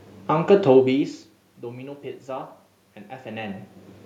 Uncle Toby's Domino Pizza and F and N